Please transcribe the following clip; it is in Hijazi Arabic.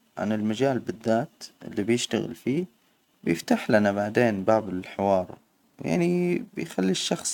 عن المجال بالذات اللي بيشتغل فيه، بيفتح لنا بعدين باب الحوار، يعني بيخلي الشخص